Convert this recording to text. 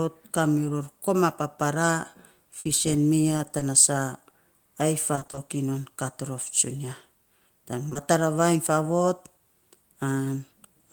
kamiror koman paparaa fiisen miya, tana saa ai faatok iny non kat rof tsunia. Tan matar ra vainy faavot an